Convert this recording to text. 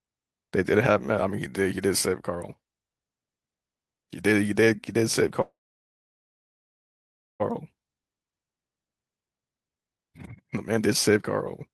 They did have meds. I mean, he did. He did save Carl. He did. He did. He did save Carl. The man did save Carl.